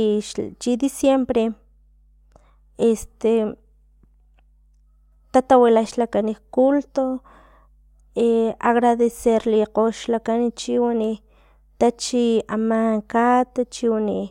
xli chi diciembre, tatawila xlakan kculto e agradecerlekgokan chiwani tachi ama kat, tachiwani